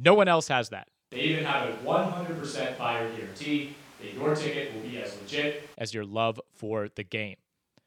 No one else has that. They even have a 100% buyer guarantee that your ticket will be as legit as your love for the game.